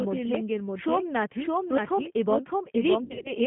জ্যোতির্লিঙ্গের মধ্যে সোমনাথই প্রথম এবং ঋগ্বেদে